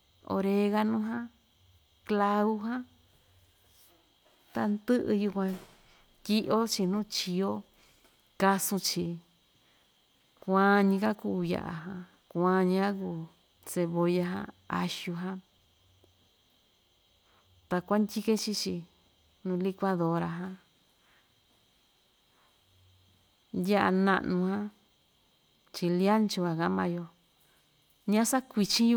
Oreganu jan, clau jan tandɨ'ɨ yukuan tyi'yochi nuu chiyo, kasunchi kuan‑ñika kuu ya'a jan kuan‑ñika kuu cebolla jan, axu jan ta kuandyi‑ke chi‑chi nu licuadora jan ya'a na'nu jan, chili ancho va ka'an maa‑yo, ña‑sakuichin